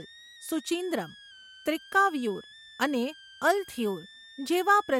સુચિન્દ્રમ, ત્રિક્કાવિયૂર અને અલથિયૂર જેવા